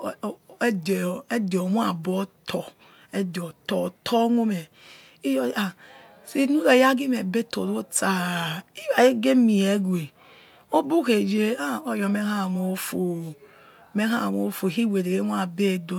ede ede edeomoiabotor edeotor otor mume iyori ha since nukhere agimebetor rotsa irekhe gemie we ebukheye ha or yor mhe kha moufu meh khamofu khiwere emoji